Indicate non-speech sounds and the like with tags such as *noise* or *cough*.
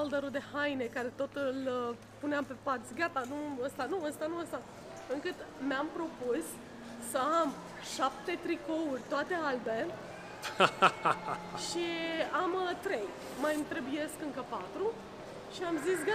de haine care tot îl uh, puneam pe pat. gata, nu ăsta, nu ăsta, nu ăsta. Încât mi-am propus să am șapte tricouri, toate albe, *laughs* și am uh, trei. Mai îmi trebuie încă patru și am zis,